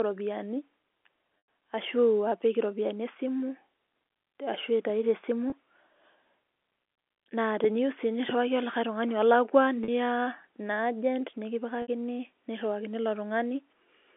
oo ropiyani ashu apik iropiyani esimu ashu aitayu te simu naa teneyieu sii niriwaki olikae tung'ani olakua niya ina agent nikipikakini niriwaakini ilo tung'ani.